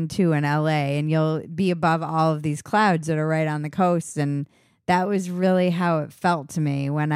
too in LA, and you'll be above all of these clouds that are right on the coast. And that was really how it felt to me when